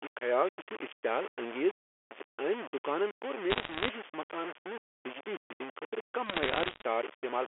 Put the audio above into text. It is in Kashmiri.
یہ خیال تہ چھ اشتعال انگیز ز أمۍ دکانن کوٚر میٲنس نٔوس مکانس منٛز بجلی فٹنگہِ خٲطرٕ کم معیارٕچ تار استعمال